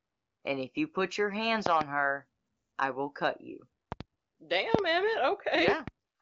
And if you put your hands on her, I will cut you. Damn, Emmett, okay. Yeah.